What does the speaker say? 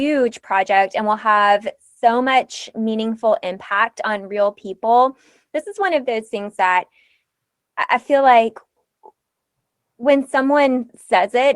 huge project, and will have so much meaningful impact on real people. This is one of those things that I feel like when someone says it